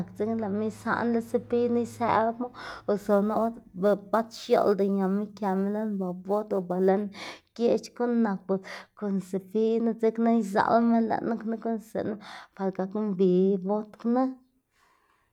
dzekna lëꞌma isaꞌnla sepiynu isëꞌblamu o suna or bat xioꞌlda ñama këma lën ba bot o ba lën geꞌch xkuꞌn nak bos kon sepiynu dzekna izaꞌlma lën knu guꞌnnstsiꞌnma par gak mbi bot knu.